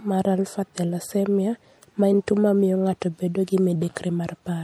mar alpha thalassemia ma en tuwo mamiyo ng'ato bedo gi midekre mar paro?